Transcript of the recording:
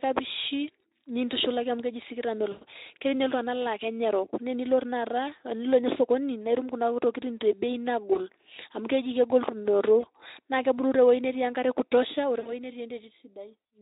kapishi nintushulaki amu keji sii keitamelok. Ketii ninye iltung'anak laa kenya erok, naa enilo tenakata, tenilo ninye osokoni naa itum kuna tokitin tebei nagol amu keji kegol tumoto, naa keebulu tewueji netii enkare ekutosha otewueji netii enterit sidai,